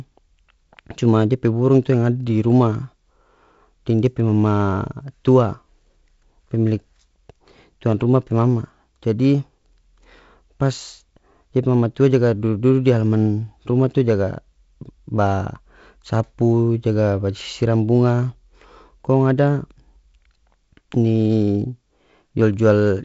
cuma dia pe burung tu yang ada di rumah deng dia pe mama tua pemilik tuan rumah pe mama jadi pas depe mama tua jaga dudu-dudu di halaman rumah tu jaga ba sapu jaga ba siram bunga kong ada ini jual-jual